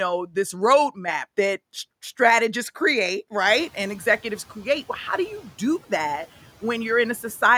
know, this roadmap that strategists create, right? And executives create. Well, how do you do that when you're in a